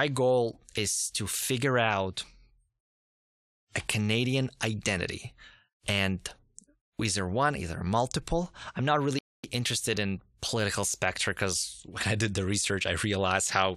goal is to figure out a Canadian identity and is there one, is there multiple? I'm not really interested in political spectra because when I did the research, I realized how